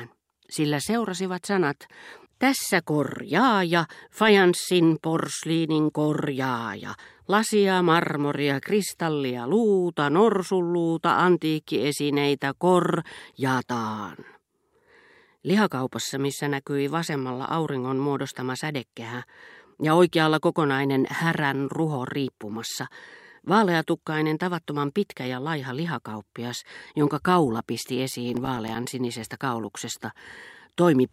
sillä seurasivat sanat tässä korjaaja, fajanssin porsliinin korjaaja, lasia, marmoria, kristallia, luuta, norsulluuta, antiikkiesineitä korjataan. Lihakaupassa, missä näkyi vasemmalla auringon muodostama sädekehä ja oikealla kokonainen härän ruho riippumassa, Vaaleatukkainen tavattoman pitkä ja laiha lihakauppias, jonka kaula pisti esiin vaalean sinisestä kauluksesta, toimi